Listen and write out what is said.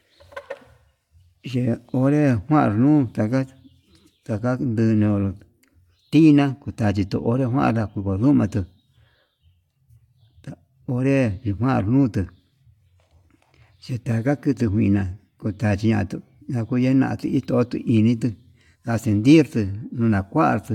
yee onre njuanuu ndanga ndaga niu nunró tinaá onrachitu onre kuanda ngungundu mentuu ta'a onre ninjuan ndutu yetaka kuito njuina ochaniatu kuina into tuu kuini tuu asentir tuu, nakuantu.